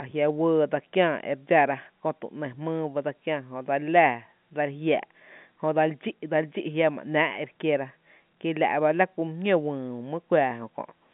jia’ wɇɇ dse kiää e re dxára kö tü ‘ny jmýy ba dse kiää jö dsalo láá dsa jiáá’ jö dseli dxí’, dse li dxí’ jiama ‘náá’ e re kiera, kiela’ ba la kú my jñóó wÿy mý e kuaa jö kö’